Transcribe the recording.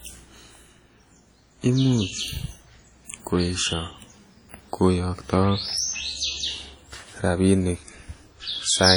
imuch koesho koyogtook rabinik sait